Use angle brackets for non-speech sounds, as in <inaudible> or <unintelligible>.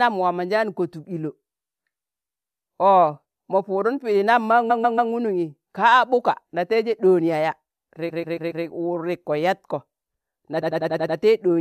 nam waamonjaan kotuk illọ, ọ mọ Pudun pidi nam ma ṇkunuyi ka a ɓụka, na taijẹ ɗoon yaya <unintelligible> wud riiko yatkọ na tẹ ɗoon